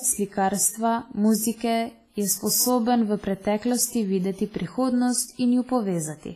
slikarstva, muzike je sposoben v preteklosti videti prihodnost in ju povezati.